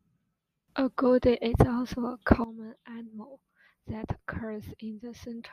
Agouti is also a common animal that occurs in the centre.